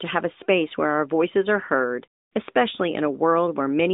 to have a space where our voices are heard, especially in a world where many